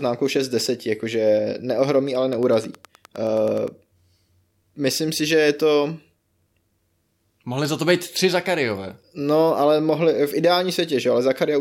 známku 6 z 10, jakože neohromí, ale neurazí. Uh, myslím si, že je to... Mohli za to být tři Zakariové. No, ale mohli, v ideální světě, že ale Zakaria